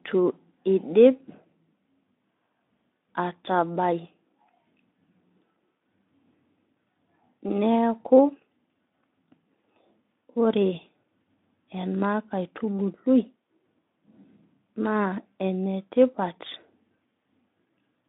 eitu eidip atabai , neku ore enaitubului naa enetipat